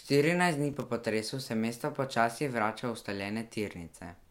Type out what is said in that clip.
Štirinajst dni po potresu se mesto počasi vrača v ustaljene tirnice.